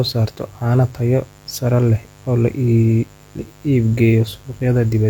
saarta caano tayo sare leh oo loo iibgeeyo suuqyada